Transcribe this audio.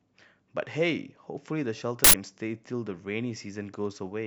but hey hopefully the shelter can stay till the rainy season goes away